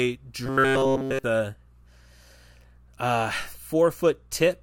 drill with a uh, four foot tip